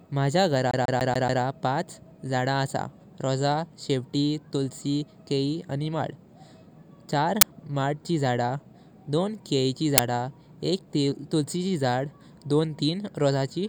माजा घर पाच झाडा आसा, रोजा, शिवटी, तुळसी, केये आनी मा। चार माड ची झाडा। दोन केयेची झाडा। एक तुळसी चे झाड। दोन तीन रोजा